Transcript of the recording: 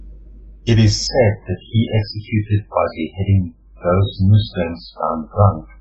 It is said that he executed by beheading those Muslims found drunk.